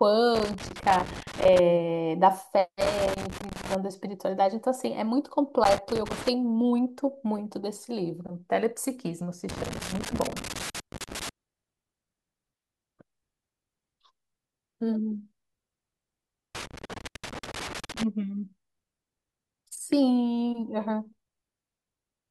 quântica, é, da fé, visão da espiritualidade. Então, assim, é muito completo e eu gostei muito, muito desse livro. Telepsiquismo se chama, muito bom. Uhum. Uhum. Sim, aham,